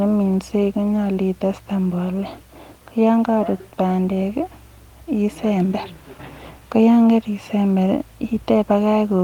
imit ak keyaikolse